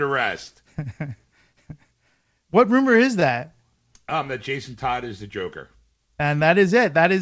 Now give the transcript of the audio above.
to rest. what rumor is that? Um, that Jason Todd is the Joker. And that is it. That is